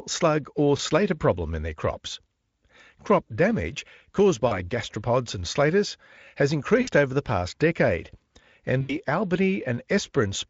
slug, or slater problem in their crops. Crop damage caused by gastropods and slaters has increased over the past decade, and the Albany and Esperance